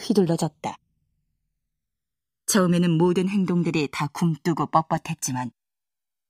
휘둘러졌다. 처음에는 모든 행동들이 다 굼뜨고 뻣뻣했지만